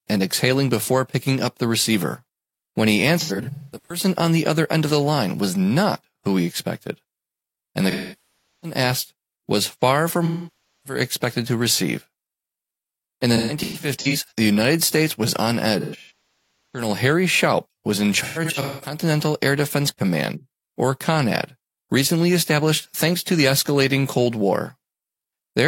and exhaling before picking up the receiver. When he answered, the person on the other end of the line was not who he expected. And the asked was far from expected to receive. In the 1950s, the United States was on edge. Colonel Harry Shoup was in charge of the Continental Air Defense Command, or CONAD, recently established thanks to the escalating Cold War. Their